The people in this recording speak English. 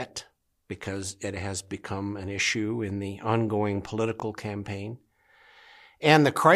debt because it has become an issue in the ongoing political campaign. And the